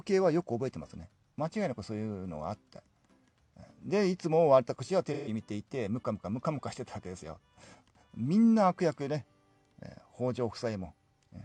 景はよく覚えてますね間違いなくそういうのがあったでいつも私はテビ見ていてムカムカムカムカしてたわけですよみんな悪役ね、えー、北条夫妻も、